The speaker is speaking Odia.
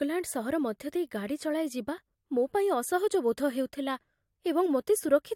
ଓକଲାଣ୍ଡ ସହର ମଧ୍ୟ ଦେଇ ଗାଡ଼ି ଚଳାଇ ଯିବା ମୋ ପାଇଁ ଅସହଜ ବୋଧ ହେଉଥିଲା ଏବଂ ମୋତେ ସୁରକ୍ଷିତ